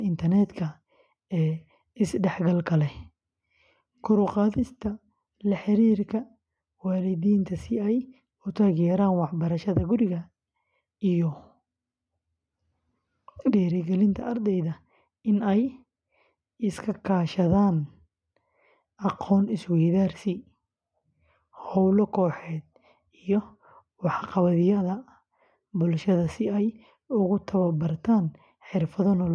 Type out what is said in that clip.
internetka ee isdhexgalka leh, kor u qaadista la xiriirka waalidiinta si ay u taageeraan waxbarashada guriga, iyo dhiirrigelinta ardayda inay iska kaashadaan aqoon-is-weydaarsiyo, hawlo kooxeed iyo waxqabadyada bulshada si ay ugu tababartaan xirfado